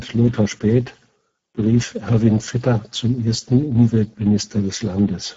Lothar Späth berief Erwin Vetter zum ersten Umweltminister des Landes.